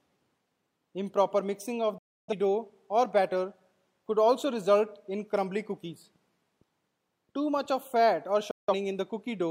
Improper mixing of dough or batter could also result in crumbly cookies. Too much of fat or shortening in the cookie dough